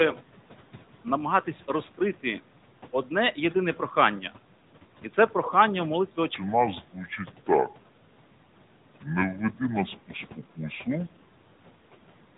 намагатись розкрити одне єдине прохання. І це прохання в молитві «Отче наш звучить так: не введи нас у спокусу,